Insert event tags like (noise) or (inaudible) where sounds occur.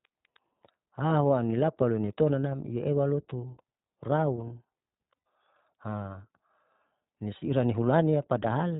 hahuam nilapuloi nitonan iyewaloto raung (hesitation) nisiran nihulani padahal